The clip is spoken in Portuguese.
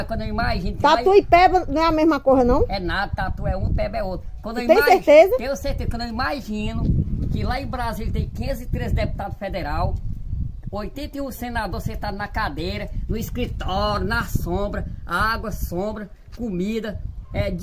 quando eu imagino... Tatu mais... e peba não é a mesma coisa, não? É nada, tatu é um, peba é outro. Quando eu tem imag... certeza? Tenho certeza. Quando eu imagino que lá em Brasília tem 513 deputados federal, 81 senadores sentados na cadeira, no escritório, na sombra, água, sombra comida, é,